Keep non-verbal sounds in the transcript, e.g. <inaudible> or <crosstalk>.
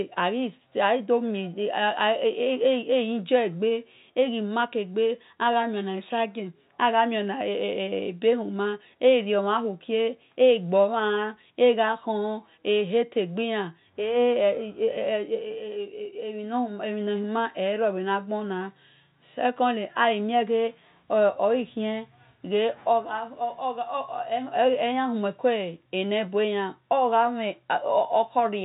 aghi si <hesitation> eghi do injure egbe eghi do marki egbe agha mio mhan sagie eghi rio mhan hukie eghi gbomhan <hesitation> egha khon e hale egbilan e <hesitation> secondly aghimieghe oghi khikhen eya humeko ene-boyan <hesitation> ogha mhen